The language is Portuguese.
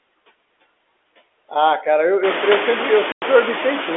Ah, cara, eu, eu, eu sempre, eu sempre orbitei